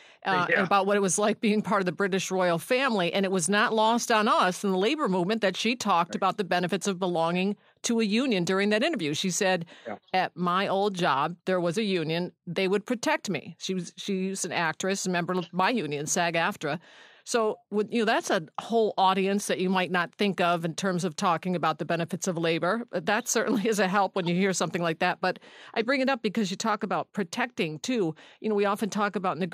Uh, yeah. About what it was like being part of the British royal family. And it was not lost on us in the labor movement that she talked right. about the benefits of belonging to a union during that interview. She said, yeah. At my old job, there was a union, they would protect me. She was she's an actress, a member of my union, SAG AFTRA. So, with, you know, that's a whole audience that you might not think of in terms of talking about the benefits of labor. That certainly is a help when you hear something like that. But I bring it up because you talk about protecting too. You know, we often talk about